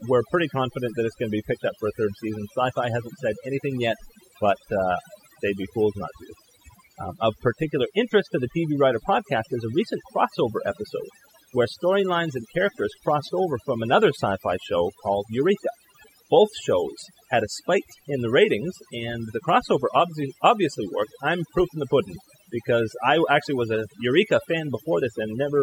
we're pretty confident that it's going to be picked up for a third season. Sci fi hasn't said anything yet, but uh, they'd be fools not to. Um, of particular interest to the TV Writer podcast is a recent crossover episode where storylines and characters crossed over from another sci fi show called Eureka both shows had a spike in the ratings, and the crossover obviously, obviously worked. I'm proof in the pudding because I actually was a Eureka fan before this and never